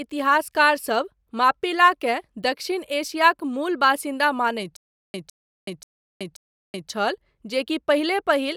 इतिहासकारसब माप्पिलाकेँ दक्षिण एशियाक मूल बासिन्दा मानैत छल जेकि पहिले पहिल